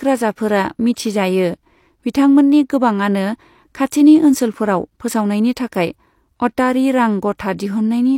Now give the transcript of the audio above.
राजाफोरा मिथि जायो, बिथांमोन्नि गोबाङानो खाथिनि ओनसोलफोराव फोसावनायनि थाखाय अटारी रां गथा दिहुन्नायनि